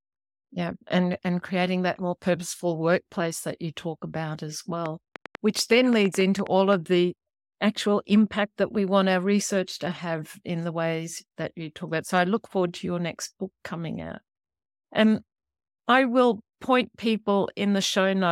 yeah and and creating that more purposeful workplace that you talk about as well which then leads into all of the actual impact that we want our research to have in the ways that you talk about. So I look forward to your next book coming out. And I will point people in the show